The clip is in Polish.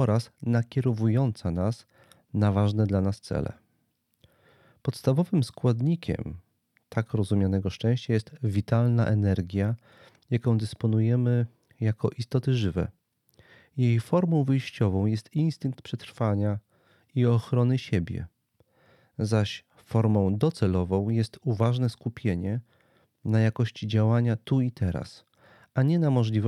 oraz nakierowująca nas na ważne dla nas cele. Podstawowym składnikiem tak rozumianego szczęścia jest witalna energia, jaką dysponujemy jako istoty żywe. Jej formą wyjściową jest instynkt przetrwania, i ochrony siebie, zaś formą docelową jest uważne skupienie na jakości działania tu i teraz, a nie na możliwości